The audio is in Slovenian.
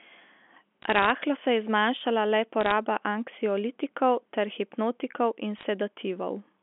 Rahlo se je zmanjšala le poraba anksiolitikov ter hipnotikov in sedativov.